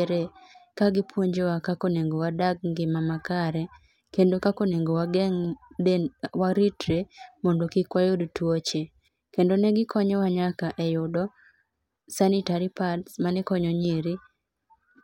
ka gipuonowa kaka onego wadag ngima makare kendo kaka onego wageng', waritre mondo kik wayud tuoche. Kendo ne gikonyowa nyaka e yudo sanitary pads mane konyo nyiri